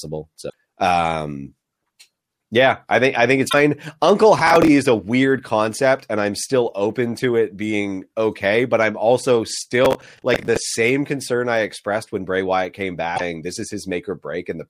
possible. So, um, yeah, I think I think it's fine. Uncle Howdy is a weird concept, and I'm still open to it being okay. But I'm also still like the same concern I expressed when Bray Wyatt came back saying this is his make or break, and the